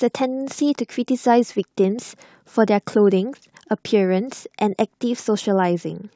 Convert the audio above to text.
A tendency to criticise victims for their clothing appearance and active socialising